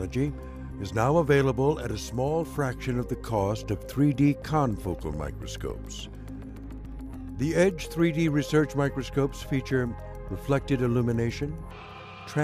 is now available at a small fraction of the cost of 3D confocal microscopes. The Edge 3D research microscopes feature reflected illumination,